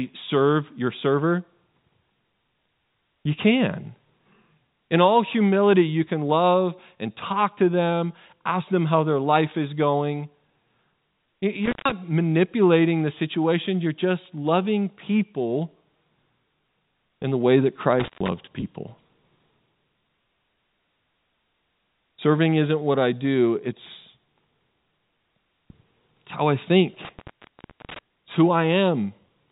serve your server? You can. In all humility, you can love and talk to them, ask them how their life is going. You're not manipulating the situation, you're just loving people in the way that Christ loved people. Serving isn't what I do, it's it's how I think, it's who I am.